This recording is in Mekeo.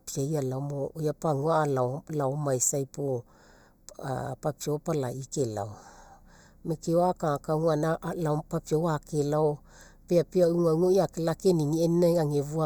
gapiai alao mo, ia pagua laoamaisai puo papiau apalaii kelap. Mekeo akagakaga gaina papiau akelao peapea auii ugauga auii akelao akeniniani agefua